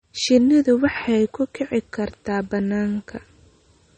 Shinnidu waxay ku kici kartaa bannaanka.